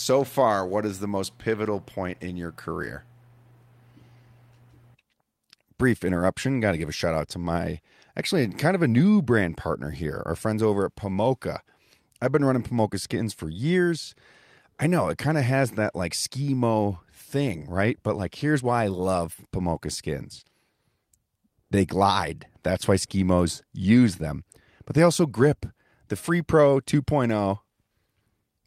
So far, what is the most pivotal point in your career? Brief interruption. Got to give a shout out to my actually kind of a new brand partner here, our friends over at Pomoca. I've been running Pomoca skins for years. I know it kind of has that like skimo thing, right? But like, here's why I love Pomoca skins they glide. That's why skimos use them, but they also grip the Free Pro 2.0,